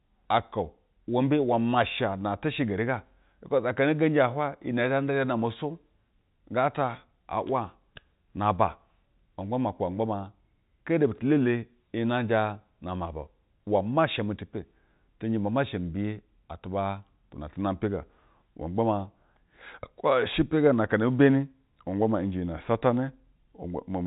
Aka o, iwembee? Iwe masha na ate she geri ga. Bikos akana ee genji, aj hwaye iyi ne ee the nsa zhe nama saj. Gaa ta aa wa aj na aba ma gba maa a kwuba ma gba maa. Kede butu elele inagje aj naame aba o. Uwɛ masha mutu oe. Te nje ma masha mi biye atuba atwa na te name oe ga. Iwɛ ma gba maa, hii kwo yaa shɛ pe ga na akana ebi beni ma gbo maa nje iyi ne satanɛ ugha momo